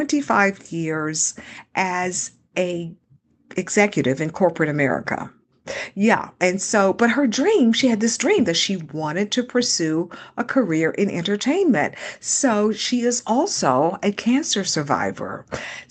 25 years as a executive in corporate America. Yeah. And so, but her dream, she had this dream that she wanted to pursue a career in entertainment. So she is also a cancer survivor.